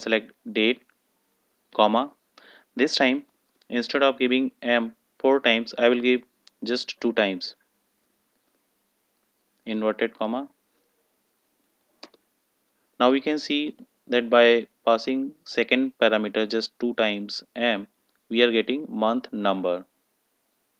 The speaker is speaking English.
select date comma this time instead of giving m four times I will give just two times inverted comma now we can see that by passing second parameter just two times m we are getting month number